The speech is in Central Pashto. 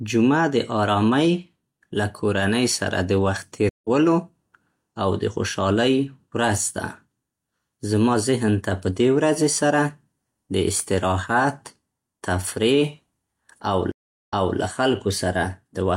جمعه د ارامۍ، له کورنۍ سره د وخت تېرولو او د خوشحالۍ ورځ ده. زما ذهن ته په دې ورځې سره د استراحت، تفریح او له خلکو سره د وخت